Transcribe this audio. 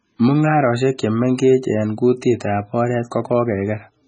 Mung'areshek che mengech eng kutitab oret ko kokeker.